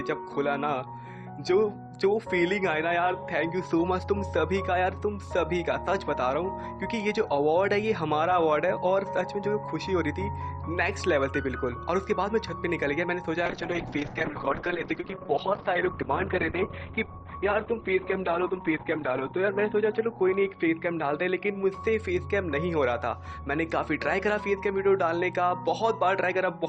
जब खोला ना जो जो फीलिंग आए ना यार थैंक यू सो मच तुम सभी का यार तुम सभी का सच बता रहा हूँ क्योंकि ये जो अवार्ड है ये हमारा अवार्ड है और सच में जो खुशी हो रही थी नेक्स्ट लेवल थी बिल्कुल और उसके बाद मैं छत पे निकल गया मैंने सोचा यार चलो एक फेस कैम रिकॉर्ड कर लेते क्योंकि बहुत सारे लोग डिमांड कर रहे थे कि यार तुम फेस कैम डालो तुम फेस कैम डालो तो यार मैंने सोचा चलो कोई नहीं एक फेस कैम डालते हैं लेकिन मुझसे फेस कैम नहीं हो रहा था मैंने काफ़ी ट्राई करा फेस कैम वीडियो डालने का बहुत बार ट्राई करा